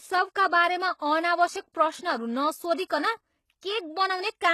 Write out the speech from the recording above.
उत्सवका बारेमा अनावश्यक प्रश्नहरू नसोधीकन केक बनाउने